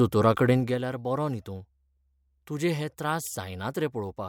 दोतोराकडेन गेल्यार बरो न्हीं तूं? तुजे हे त्रास जायनात रे पळोवपाक.